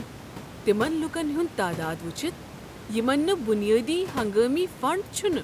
تمن لوٗکن ہُنٛد تعداد وٕچھتھ یمن نہ بنیادی ہنگامی فنڈ چھُنہٕ۔